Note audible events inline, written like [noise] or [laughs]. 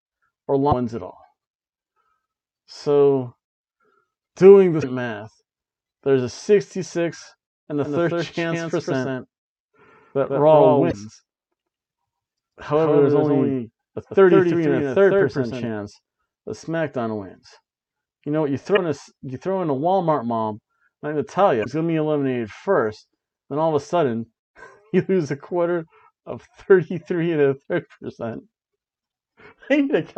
or Lana wins it all. So doing the math, there's a 66 and a third [laughs] chance percent that Raw wins. However, there's only a 33 and a third percent chance that SmackDown wins. You know what? You throw in a you throw in a Walmart mom like Natalya, who's going to be eliminated first. Then all of a sudden, [laughs] you lose a quarter of 33 and a third percent. [laughs] I need a